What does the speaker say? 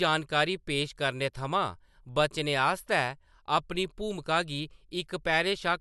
जानकारी पेश करने थमां बचने आस्तै अपनी भूमिका गी इक पैह्‌रे शा